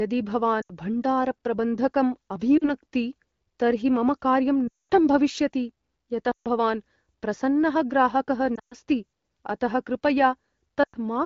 यदि भवान् भण्डारप्रबन्धकम् अभियुनक्ति तर्हि मम कार्यं नष्टम् भविष्यति यतः भवान् प्रसन्नः ग्राहकः नास्ति, अतः कृपया तत् मा